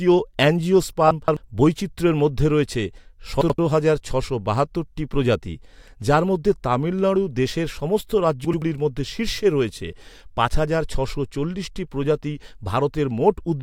angiosperm বৈচিত্র্যের মধ্যে রয়েছে সতেরো হাজার ছশো বাহাত্তরটি প্রজাতি, যার মধ্যে তামিলনাড়ু দেশের সমস্ত রাজ্যগুলির মধ্যে শীর্ষে রয়েছে, পাঁচ হাজার ছশো চল্লিশটি প্রজাতি, ভারতের মোট